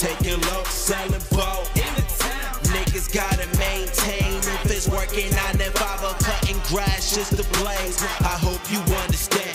taking low, selling blow. Niggas gotta maintain if it's working I to five cutting grass just a blaze. I hope you understand.